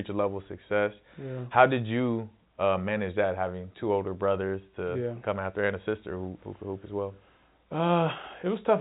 a level of success. Yeah. How did you uh, manage that having two older brothers to come after and a sister who, who hoop as well? Uh, it was tough